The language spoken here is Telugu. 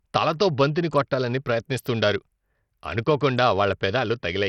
తలతో బంతిని కొట్టాలని ప్రయత్నిస్తుండారు, అనుకోకుండా వాళ్ళ పెదాలు తగిలాయి.